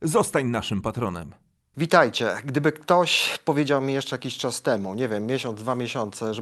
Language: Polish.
Zostań naszym patronem. Witajcie. Gdyby ktoś powiedział mi jeszcze jakiś czas temu, nie wiem, miesiąc, dwa miesiące, że